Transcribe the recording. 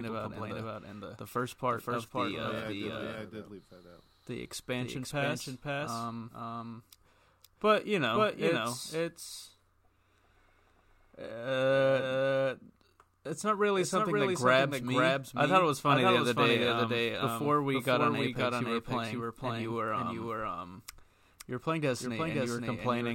people complain about in the the first part of the. Oh, yeah, uh, I did leave that out. The expansion pass, um, but you know it's. Uh, it's not really something that grabs me. I thought it was funny the other day. Um, before we got on Apex, you were playing and you were um, you were playing Destiny and you were